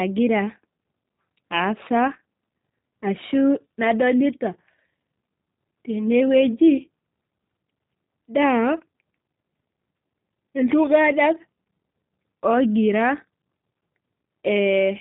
nagira aasa ashu nadolita teneweji, naa iltunganak ogira